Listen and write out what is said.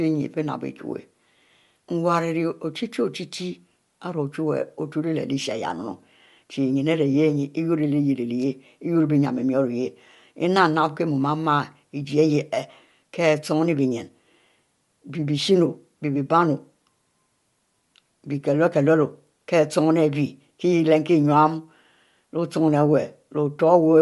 wu okie, nwarr ari nyin ihieh ochie-chie ari ochuwue ochule lyieh nunu ari iheyien iwu lyiel leh yah iyiel binyin ari mu oyieh i nap-nap kie mu ari mie ijie iheih kie ari chin-benyin, bie bie ishin oh bie-bie bann, bie kilukie lur oh kie chin kie lemu eninu leh ochin